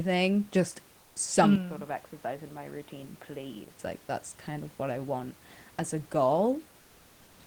anything, just some mm. sort of exercise in my routine, please. Like that's kind of what I want as a goal.